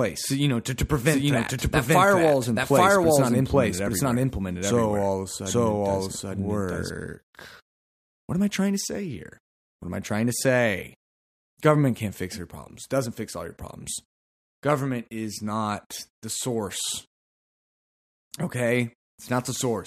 place. So, you know, to, to prevent that. That firewall is in place, but it's not implemented everywhere. So all of a sudden it doesn't work. What am I trying to say here? What am I trying to say? Government can't fix your problems. Doesn't fix all your problems. Government is not the source. Okay? It's not the source.